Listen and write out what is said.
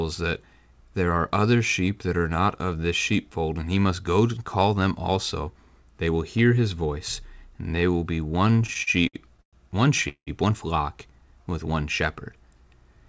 that there are other sheep that are not of this sheepfold, and he must go and call them also. They will hear his voice, and they will be one sheep, one sheep, one flock, with one shepherd.